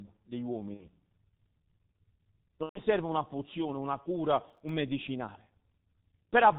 degli uomini. Non serve una pozione, una cura, un medicinale. Per